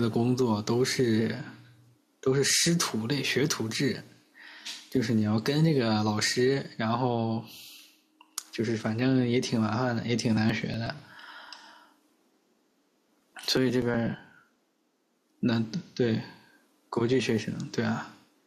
的工作都是都是师徒类、学徒制，就是你要跟这个老师，然后就是反正也挺麻烦的，也挺难学的，所以这边那对国际学生，对啊，